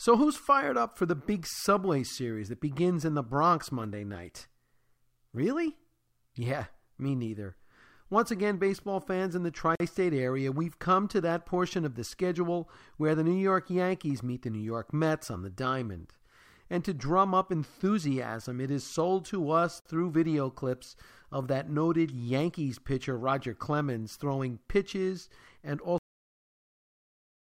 So, who's fired up for the big subway series that begins in the Bronx Monday night? Really? Yeah, me neither. Once again, baseball fans in the tri state area, we've come to that portion of the schedule where the New York Yankees meet the New York Mets on the diamond. And to drum up enthusiasm, it is sold to us through video clips of that noted Yankees pitcher Roger Clemens throwing pitches and also